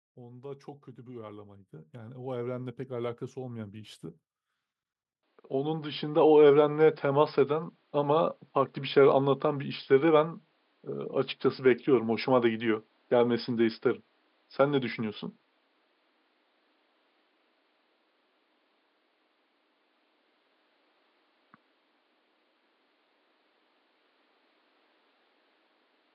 Onda çok kötü bir uyarlamaydı. Yani o evrenle pek alakası olmayan bir işti. Onun dışında o evrenle temas eden ama farklı bir şeyler anlatan bir işleri ben e, açıkçası bekliyorum. Hoşuma da gidiyor. Gelmesini de isterim. Sen ne düşünüyorsun?